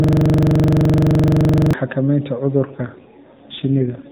Kormeerka xakameynta cudurka shinnida.